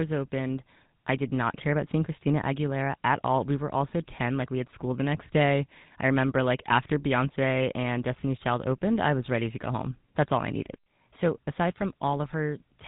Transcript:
opened. I did not care about seeing Christina Aguilera at all. We were also 10, like we had school the next day. I remember like after Beyonce and Destiny's Child opened, I was ready to go home. That's all I needed. So, aside from all of her